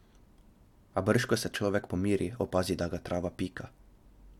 A brž ko se človek pomiri, opazi, da ga trava pika.